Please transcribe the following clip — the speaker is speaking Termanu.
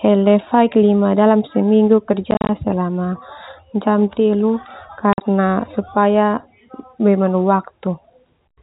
Hele faik lima dalam seminggu kerja, selama jam telu, karena supaya be manu waktu.